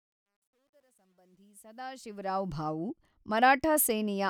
ಆತನ ಸೋದರಸಂಬಂಧಿ ಸದಾಶಿವರಾವ್ ಭಾವು ಮರಾಠ ಸೇನೆಯ